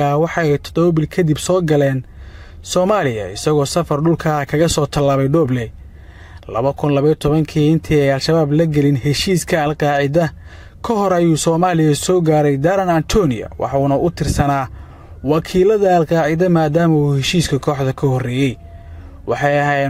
waxa ay toddoba bil kadib soo galeen soomaaliya isagoo safar dhulka kaga soo tallaabay dhoobley laba kun labaiyo tobankii intii ay al-shabaab la gelin heshiiska al ka hor ayuu soomaaliya soo gaaray daran antonia waxuuna u tirsanaa wakiilada alqaacida maadaama uu heshiiska kooxda ka horreeyey waxay ahaayeen